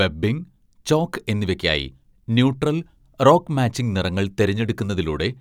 webbing, chalk എന്നിവയ്ക്കായി neutral, rock matching നിറങ്ങൾ തിരഞ്ഞെടുക്കുന്നതിലൂടെ